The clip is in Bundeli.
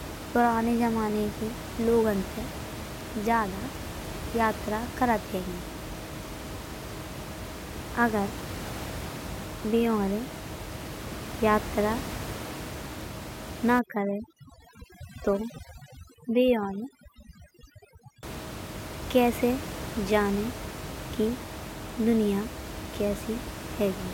पुराने जमाने के लोगन से ज्यादा यात्रा करत हैंगे। अगर बे आणुरें यात्रा ना करें तो बे आणुरें कैसे जानें कि दुनिया कैसी हैंगी।